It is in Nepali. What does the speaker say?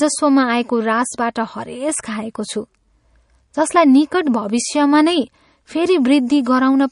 राजस्वमा आएको ह्रासबाट हरेस खाएको छु, जसलाई निकट भविष्यमा नै फेरी वृद्धि गराउन